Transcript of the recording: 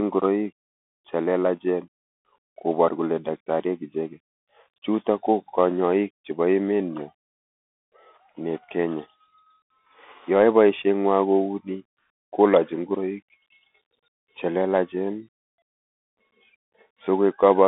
ngoroik che lelachen koboor kole daktariek icheek. Chuutok ko kanyaik chebo emet nyu neep kenya. Yeaye boisieng'wai kouni kolachi ngoroik chelelachen sigoek